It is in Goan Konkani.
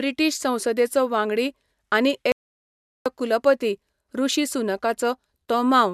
ब्रिटीश संसदेचो वांगडी आनी कुलपती ऋषी सुनकाचो, तो मांव.